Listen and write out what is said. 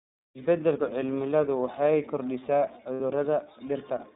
Isbeddelka cimiladu waxay kordhisay cudurrada dhirta.